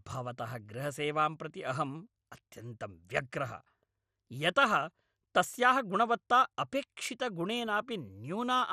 भवतः गृहसेवां प्रति अहं अत्यन्तं व्यग्रः। यतः तस्याः गुणवत्ता अपेक्षितगुणेनापि न्यूना